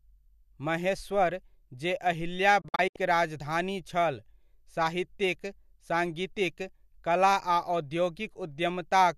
महेश्वर जे अहिल्या बाइक राजधानी छल, साहित्यिक, साङ्गितिक, कला आ औद्योगिक उद्यमताक